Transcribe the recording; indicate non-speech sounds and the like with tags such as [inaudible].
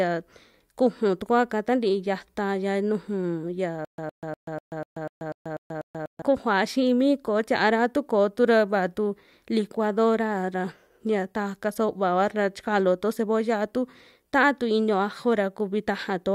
ya kuju tukuaka tantii yata'ya nuju yia, kujuoa xii mi ko'o tia'a ra, tu koo tura vaa tu licuadora ra ya taj [unintelligible] kasa uuvaoa ra chika lootuo cebolla a tu ta'a tu inio ajo ra kuvi taja tuo